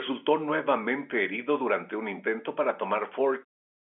Resultó nuevamente herido durante un intento para tomar Fort